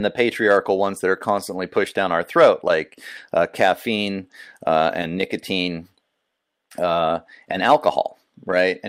the patriarchal ones that are constantly pushed down our throat, like uh, caffeine uh, and nicotine uh, and alcohol, right? And